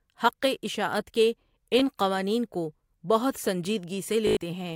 حق اشاعت کے ان قوانین کو بہت سنجیدگی سے لیتے ہیں۔